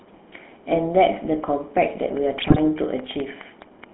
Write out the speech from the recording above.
and that's the compact that we're trying to achieve